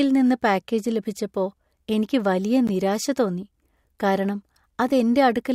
നിന്ന് പാക്കേജ് ലഭിച്ചപ്പോ എനിക്ക് വലിയ നിരാശ തോന്നി , കാരണം അത് എന്‍റെ അടുക്കൽ